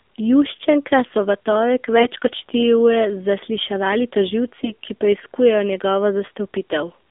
Juščenka so v torek več kot štiri ure zasliševali tožilci, ki preiskujejo njegovo zastrupitev.